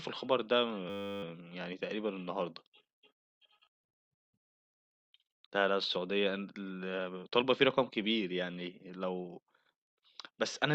الخبر ده م يعني تقريبًا النهارده، لا، لا السعودية أن ال طالبة فيه رقم كبير يعني لو بس أنا